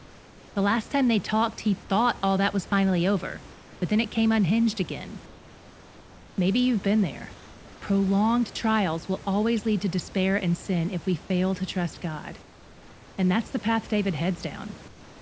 The last time they talked, he thought all that was finally over, but then it came unhinged again. Maybe you've been there. Prolonged trials will always lead to despair and sin if we fail to trust God. And that's the path David heads down.